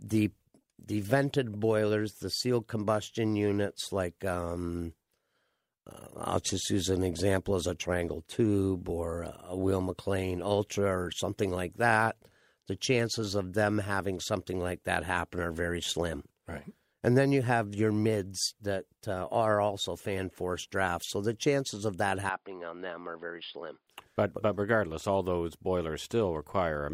the the vented boilers, the sealed combustion units, like um, uh, I'll just use an example as a triangle tube or a Weil-McLain Ultra or something like that. The chances of them having something like that happen are very slim. Right. And then you have your mids that uh, are also fan force drafts. So the chances of that happening on them are very slim. But, but regardless, all those boilers still require a